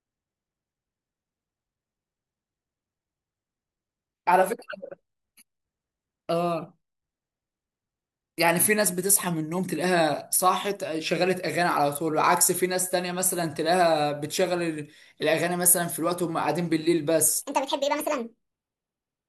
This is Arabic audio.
على فكره اه يعني في ناس بتصحى من النوم تلاقيها صاحت شغلت اغاني على طول عكس في ناس تانية مثلا تلاقيها بتشغل ال- الاغاني مثلا في الوقت وهم قاعدين بالليل بس انت بتحب ايه بقى مثلا